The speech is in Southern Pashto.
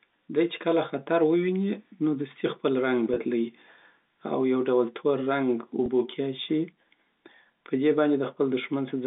دی چي کله خطر وویني، نو دستي خپل رنګ بدله یی، او یو ډول توره رنګ اوبوکی اچوی په دی باندی د خپل دښمن سه